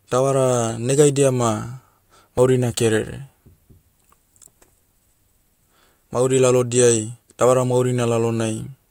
Davara, negaidia ma, maurina kerere. Mauri lalodiai, davara maurina lalonai,